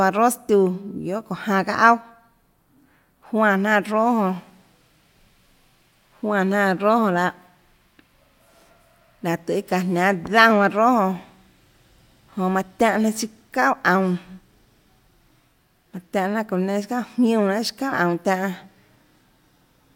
arroz tiuã guiohà çounã janã çaâ auàjuánã jnanà arroz jonãjuánã jnanà arroz jonã lahâ laã tøhê iâ çaã jniánâ daúnã arroz jonã jonã manã tiánhã jnanà siâ çauà aunãtiánhå jnanà çounã neinâ siâ çuaà jiúnã jnanà siâ çauàaunã tiánhå